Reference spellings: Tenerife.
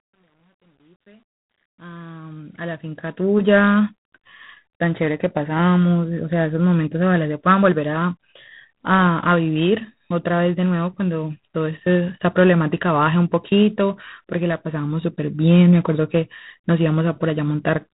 cuando íbamos a Tenerife, am, a la finca tuya, tan chévere que pasamos, o sea, esos momentos ojalá se puedan volver a a, a vivir otra vez de nuevo cuando toda esta problemática baje un poquito, porque la pasábamos súper bien. Me acuerdo que nos íbamos a por allá a montar